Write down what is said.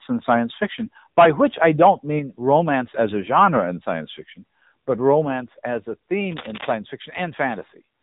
and science fiction. By which I don't mean romance as a genre in science fiction, but romance as a theme in science fiction and fantasy.